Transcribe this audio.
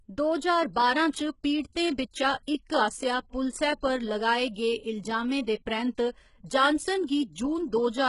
दो ज्हार बारां च पीड़तें बिच्चा इक आसेआ पुलसै पर लगाए गे इलजामें दे परैंत्त जानसन गी जून दो